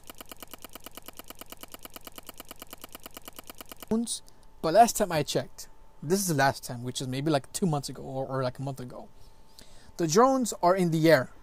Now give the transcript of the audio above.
drones, but last time I checked, this is the last time, which is maybe like two months ago or, or like a month ago. The drones are in the air